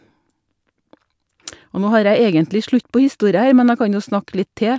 Og nå har jeg egentlig slutt på historia her, men jeg kan jo snakke litt til.